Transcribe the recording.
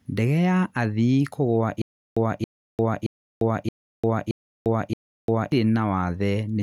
Ndege ya athii kũgũa irĩ na wathe nĩ